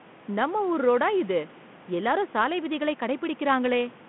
நம்ம ஊர் ரோடா இது! எல்லாரும் சாலை விதிகளை கடை பிடிக்கிறாங் களே!